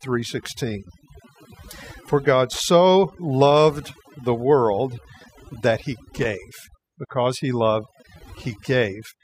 3:16. For God so loved the world that he gave. Because he loved, he gave